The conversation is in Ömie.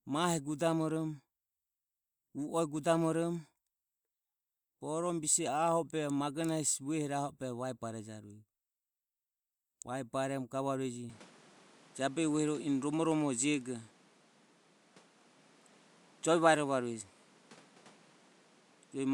mahe gudamoromo bamoromo u oe gudamoromo borome bise e aho obehe magonahe hesiroho mue aho o vajuereje vae bareromo gavarueje jabehi vuehorohu o eni romoromorejego joe vairovarueje rue